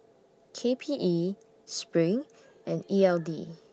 K P E SPRING and E L D